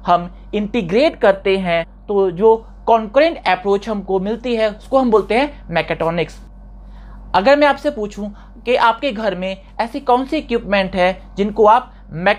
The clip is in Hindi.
हम इंटीग्रेट करते हैं तो जो कॉन्क्रेंट अप्रोच हमको मिलती है उसको हम बोलते हैं मैकेटॉनिक्स अगर मैं आपसे पूछूं कि आपके घर में ऐसी कौन सी इक्विपमेंट है जिनको आप